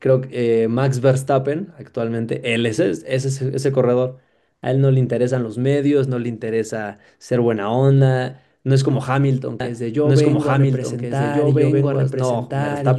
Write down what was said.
creo que eh, Max Verstappen, actualmente, él es es- es ese, ese corredor. A él no le interesan los medios, no le interesa ser buena onda. No es como Hamilton, que es de yo vengo a representar y yo vengo a... No, Verstappen